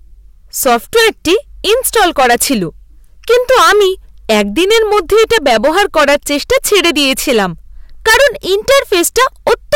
সফ্টওয়্যারটি ইনস্টল করা ছিল কিন্তু আমি এক দিনের মধ্যে এটা ব্যবহার করার চেষ্টা ছেড়ে দিয়েছিলাম কারণ ইন্টারফেসটা অত্যন্ত